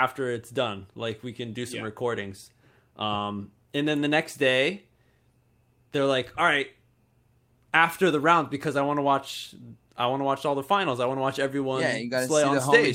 after it's done like we can do some yeah. recordings um and then the next day they're like all right after the round because i want to watch i want to watch all the finals i want to watch everyone yeah you gotta slay see on the stage